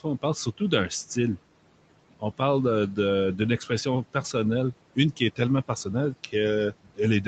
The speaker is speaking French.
on parle surtout d'un style. On parle d'une expression personnelle, une qui est tellement personnelle qu'elle est